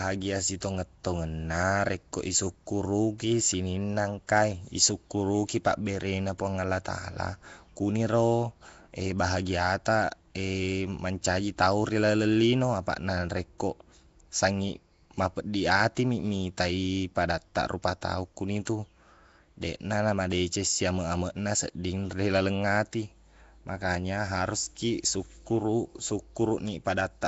ibahagia sitongeng-tongengna rekko isukkuruki sininna engka e isukkuruki pabberenna puang allah ta allah kuniro bahagiataq mancaji tau ri laleng lino apaqna rekko sangiq mapeddi atimi mitai padatta rupa tau kunitu deqna namadeceng siameq-ameqna sedding ri laleng ati makanya haruskiq sukkuruq sukkuruqmiq padatta